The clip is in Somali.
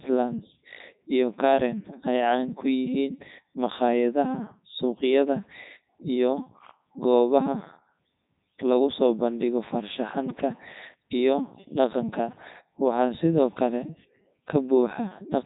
Westlands iyo Karen ay caan ku yihiin makhaayadaha, suuqyada, iyo goobaha lagu soo bandhigo farshaxanka iyo dhaqanka. Waxaa sidoo kale ka buuxa